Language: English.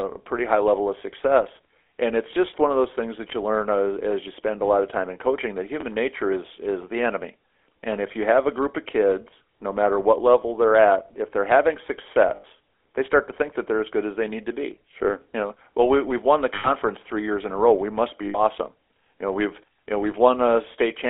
pretty high level of success. And it's just one of those things that you learn as, as you spend a lot of time in coaching that human nature is is the enemy. And if you have a group of kids, no matter what level they're at, if they're having success, they start to think that they're as good as they need to be. Sure. You know, well, we, we've won the conference three years in a row. We must be awesome. You know, we've you know we've won a state